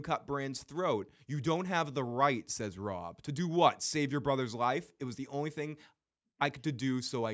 cut Bran's throat. You don't have the right, says Robb, to do what? Save your brother's life? It was the only thing I could to do, so I